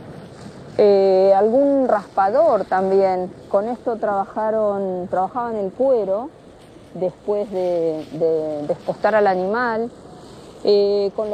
eh, algún raspador también. Con esto trabajaron, trabajaban el cuero después de, de, al animal. Eh, con